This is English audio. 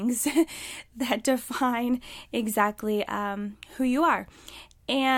things that define exactly um, who you are. And